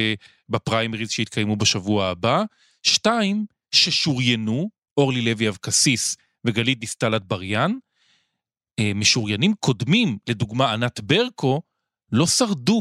אה, בפריימריז שיתקיימו בשבוע הבא. שתיים, ששוריינו, אורלי לוי אבקסיס וגלית דיסטל אטבריאן, אה, משוריינים קודמים, לדוגמה ענת ברקו, לא שרדו